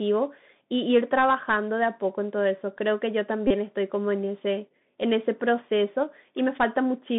y ir trabajando de a poco en todo eso. Creo que yo también estoy como en ese, en ese proceso y me falta muchísimo,